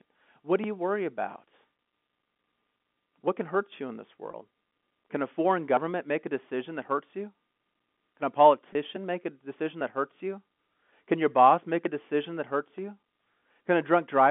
What do you worry about? What can hurt you in this world? Can a foreign government make a decision that hurts you? Can a politician make a decision that hurts you? Can your boss make a decision that hurts you? Can a drunk driver